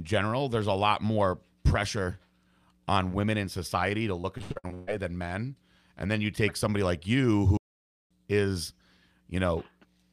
general, there's a lot more pressure on women in society to look a certain way than men. And then you take somebody like you is, you know,